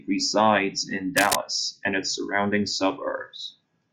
resides in Dallas and its surrounding suburbs.